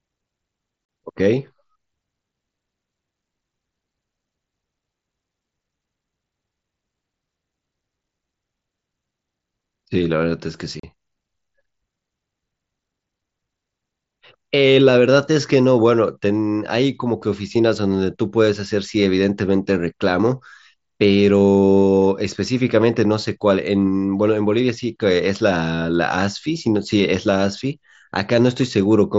ok. Sí, la verdad es que sí. Eh, la verdad es que no, bueno, ten- hay como que oficinas donde tú puedes hacer, sí, evidentemente reclamo, pero específicamente no sé cuál. En, bueno, en Bolivia sí que es la, la ASFI, si no, sí es la ASFI. Acá no estoy seguro,